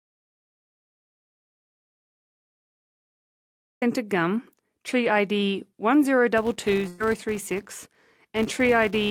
scented gum, tree ID 1022036, and tree ID